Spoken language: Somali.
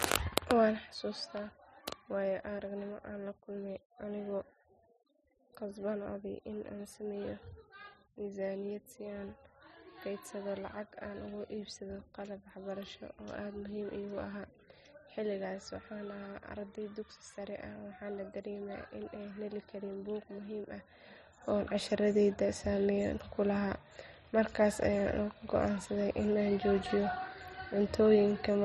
Waan xasuustaa waayo aragnimo aan la kulmay anigoo ku qasbanaaday in aan sameeyo miisaaniyad si aan u kaydsado lacag aan ugu iibsado qalab waxbarasho oo aad muhiim iigu ahaa xilligaas waxaan ahaa arday dugsiga sare ah waxaana dareemay in aanan heli karin buug muhiim ah oo casharadayda saameyn ku lahaa markaas ayaan go’aansaday in aan joojiyo cunnooyinka